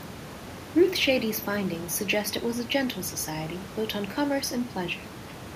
Ruth Shady's findings suggest it was a gentle society, built on commerce and pleasure.